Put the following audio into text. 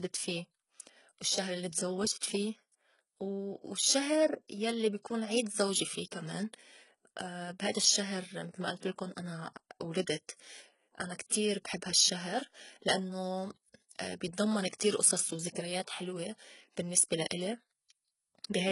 ولدت في، والشّهر الّي تزوّجت في، و والشّهر يلّي بيكون عيد زوجي في كمان، بي هيدا الشّهر متل ما ألتلكُن أنا ولِدِت أنا كتير بحب هالشّهر لأنّو بيتضمّن كتير أصص وزكريات حلوة بالنّسبة لألي، بي